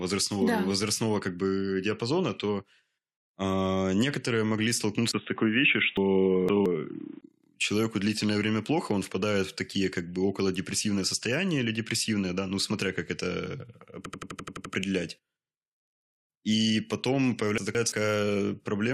возрастного, да. возрастного как бы диапазона, то а, некоторые могли столкнуться с такой вещью, что человеку длительное время плохо, он впадает в такие как бы около депрессивное состояние или депрессивное, да, ну смотря как это определять. И потом появляется такая проблема,